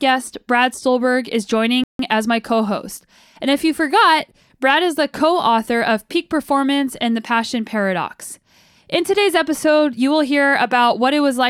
guest, Brad Stulberg, is joining as my co host. And if you forgot, Brad is the co author of Peak Performance and the Passion Paradox. In today's episode, you will hear about what it was like